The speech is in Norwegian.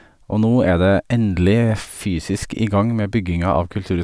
Og nå er det endelig fysisk i gang med bygginga av kulturhuset.